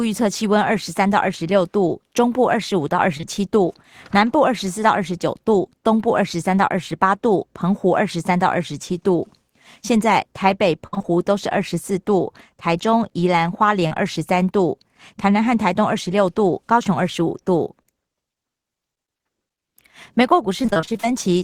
预测气温二十三到二十六度，中部二十五到二十七度，南部二十四到二十九度，东部二十三到二十八度，澎湖二十三到二十七度。现在台北、澎湖都是二十四度，台中、宜兰、花莲二十三度，台南和台东二十六度，高雄二十五度。美国股市走势分歧，